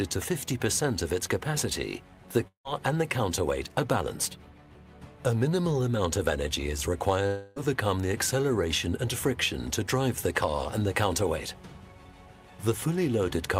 to 50% of its capacity, the car and the counterweight are balanced. A minimal amount of energy is required overcome the acceleration and friction to drive the car and the counterweight. The fully loaded